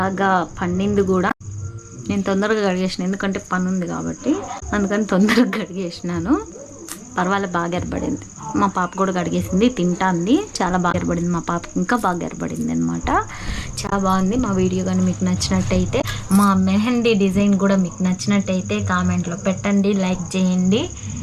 బాగా పండింది కూడా నేను తొందరగా కడిగేసిన ఎందుకంటే పని ఉంది కాబట్టి అందుకని తొందరగా కడిగేసినాను పర్వాలే బాగా ఏర్పడింది మా పాప కూడా కడిగేసింది తింటాంది చాలా ఏర్పడింది మా పాపకి ఇంకా బాగా ఏర్పడింది అనమాట చాలా బాగుంది మా వీడియో కానీ మీకు నచ్చినట్టయితే మా మెహందీ డిజైన్ కూడా మీకు నచ్చినట్టయితే కామెంట్లో పెట్టండి లైక్ చేయండి